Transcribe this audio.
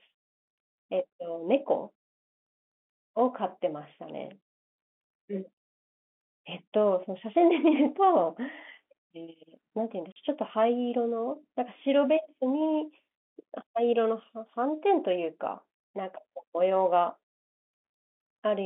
す。えっと、猫を飼ってましたね。えっと、その写真で見ると、えーなんて言うんでしょう、ちょっと灰色の、なんか白ベースに灰色のは斑点というか、なんかこう模様がある